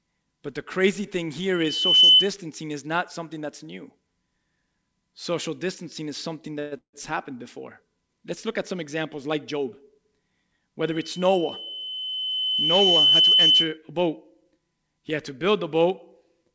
But the crazy thing here is social distancing is not something that's new. Social distancing is something that's happened before. Let's look at some examples like Job. Whether it's Noah, Noah had to enter a boat. He had to build a boat,